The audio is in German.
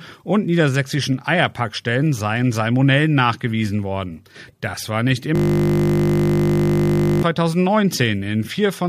und niedersächsischen Eierpackstellen seien Salmonellen nachgewiesen worden. Das war nicht immer 2019 in vier von